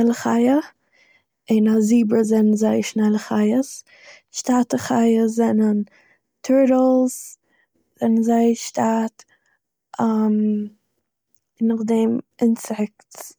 חי'ס און א זיברא זענען זייער שנעלע חיות, שטאטע חיות זענען טורטעל'ס זענען זייער שטאט, נאכדעם אינסעיקט'ס